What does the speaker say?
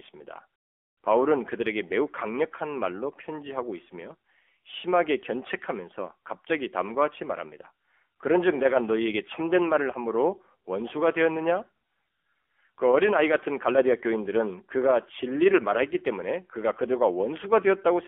있습니다. 바울은 그들에게 매우 강력한 말로 편지하고 있으며 심하게 견책하면서 갑자기 담과 같이 말합니다. 그런즉 내가 너희에게 참된 말을 함으로 원수가 되었느냐? 그 어린 아이 같은 갈라디아 교인들은 그가 진리를 말했기 때문에 그가 그들과 원수가 되었다고